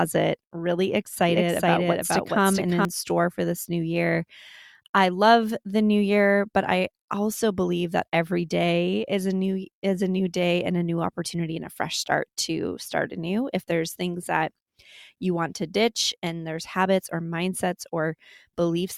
closet, really excited about what's to come and in store for this new year. I love the new year, but I also believe that every day is a new is a new day and a new opportunity and a fresh start to start anew. If there's things that you want to ditch and there's habits or mindsets or beliefs